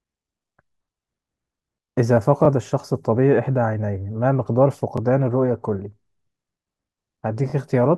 إذا فقد الشخص الطبيعي إحدى عينيه ما مقدار فقدان الرؤية الكلي؟ هديك اختيارات